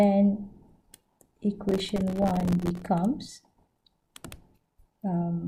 then equation 1 becomes um,